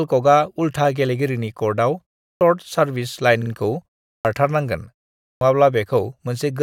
शाटलकका उल्था गेलेगिरिनि कर्टआव शर्ट सार्विस लाइनखौ बारथारनांगोन नङाब्ला बेखौ मोनसे